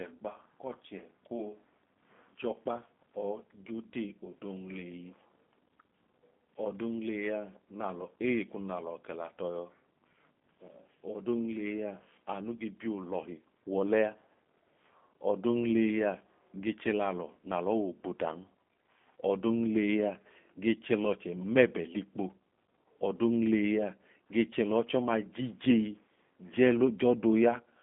ochẹgba k'ọchẹ koo j'ọkpa or j'odee ọdoo nwuleyi. Ọdoo nwuleyia n'alọ ei kunu n'alọọ kẹla tọọ yọọ. Ọdoo nwuleyi a anu ge biolọhi w'ọlẹa, ọdoo nwuleyi ge chẹlalọ n'alọọ w'ogbudan, ọdoo nwuleyi a ge chẹ l'ọchẹmẹẹbẹ likpo, ọdoo nwuleyia ge chẹ lọọchọma jijeyi jẹlo jọdoo ya